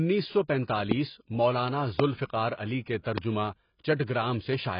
انیس سو پینتالیس مولانا ذوالفقار علی کے ترجمہ، چٹّگرام سے شائع